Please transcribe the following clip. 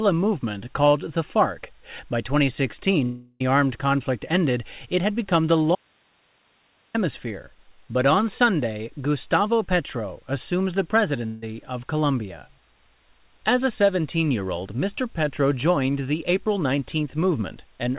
movement called the FARC. By 2016, the armed conflict ended, it had become the longest Hemisphere, but on Sunday, Gustavo Petro assumes the presidency of Colombia. As a 17 year old, Mr. Petro joined the April 19th movement, an